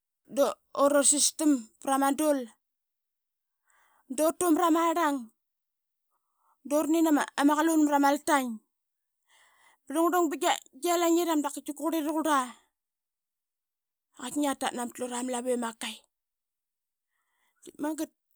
durasistam prama dul dotu marama rang doranin ama qalun marama latai rlung rlung ba gilaingiram dap qatika qureruqura qaitingiata namat lura lavu i makai. Ip mangat